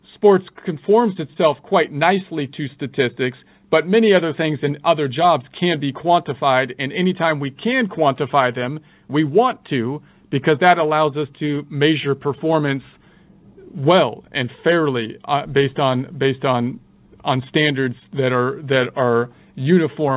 sports conforms itself quite nicely to statistics, but many other things in other jobs can be quantified. And anytime we can quantify them, we want to, because that allows us to measure performance well and fairly uh, based on based on on standards that are that are uniform